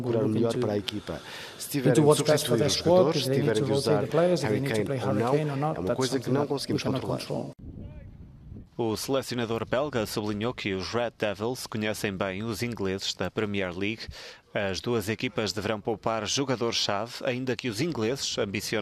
procurar o melhor para a equipa. Se tiverem de substituir os jogadores, se tiverem de usar Harry Kane ou não, é uma coisa que não conseguimos controlar. O selecionador belga sublinhou que os Red Devils conhecem bem os ingleses da Premier League. As duas equipas deverão poupar jogadores-chave, ainda que os ingleses ambicionem